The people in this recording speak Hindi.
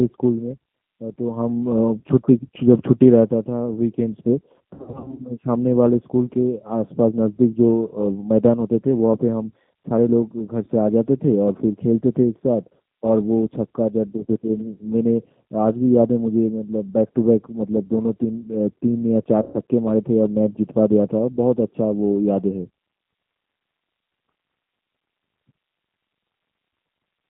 है स्कूल में अ, तो हम अ, छुट्टी जब छुट्टी रहता था वीकेंड्स पे तब हम सामने वाले स्कूल के आसपास नज़दीक जो अ, मैदान होते थे वहाँ पे हम सारे लोग घर से आ जाते थे और फिर खेलते थे एक साथ और वो छक्का जड़ देते थे मैंने आज भी याद है मुझे मतलब बैक टू बैक मतलब दोनों तीन अ, तीन या चार छक्के मारे थे और मैच जितवा दिया था बहुत अच्छा वो यादें है